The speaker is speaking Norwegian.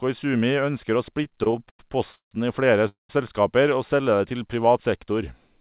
Koizumi ønsker å splitte opp posten i flere selskaper og selge det til privat sektor.